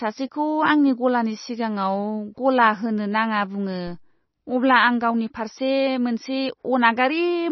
सासेखौ आंनि गलानि सिगाङाव गला होनो नाङा बुङो, अब्ला आं गावनि फारसे मोनसे अनागारि